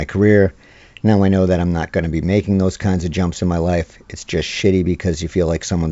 career. Now I know that I'm not going to be making those kinds of jumps in my life. It's just shitty because you feel like someone's